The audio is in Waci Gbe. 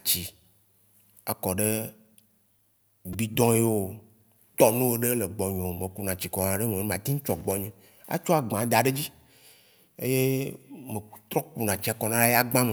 tsi makɔɖe bidon yeo, tonneau ɖe le gbɔ nye me gbɔ ku na tsi kɔɖe na ɖe me ma tsiŋ dzɔ gbɔ nye a tsɔ agbɔ̃a daɖe dzi. Eye me k- trɔ kuna kɔnaɖea gbã me.